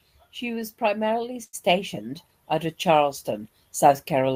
She was primarily stationed out of Charleston, South